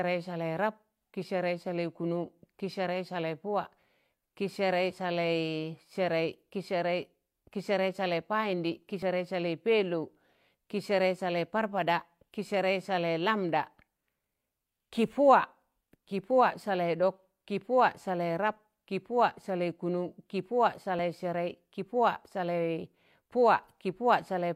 sẹrẹị salẹị rap, kị sẹrẹị salẹị kụnụṇ, kị sẹrẹị salẹị puwa, kị sẹrẹị salẹị sẹrẹị, kị sẹrẹị, kị sẹrẹị salẹị payịndị, kị sẹrẹị salẹị pẹẹlọw, ki̱ sẹrẹị salẹị parpaɗa, kị sẹrẹị salẹị lamɗa, kị pụwa, kị pụwa salẹị ɗọk, kị pụwa salẹị rap, kị pụwa salẹị kụnụṇ kị pụwa salẹị sẹrẹị, kị pụwa salẹị pụwa, kị pụwa salẹị